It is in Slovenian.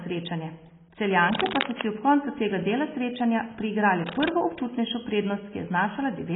srečanje, Celjanke pa so si ob koncu tega dela srečanja priigrale prvo občutnejšo prednost, ki je znašala